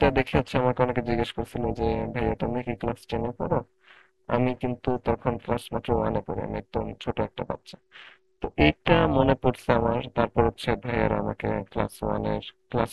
দেখে হচ্ছে আমাকে অনেকে জিজ্ঞেস করছিল যে ভাইয়া তুমি কি ক্লাস টেনে পড়ো আমি কিন্তু তখন ক্লাস মাত্র ওয়ানে পড়ি আমি একদম ছোট একটা বাচ্চা তো এইটা মনে পড়ছে আমার তারপর হচ্ছে ভাইয়ারা আমাকে ক্লাস ওয়ানের